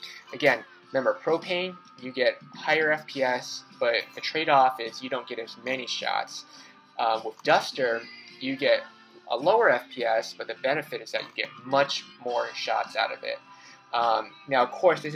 Again, remember propane, you get higher FPS, but the trade-off is you don't get as many shots. Uh, with Duster, you get a lower FPS, but the benefit is that you get much more shots out of it. Um, now, of course, this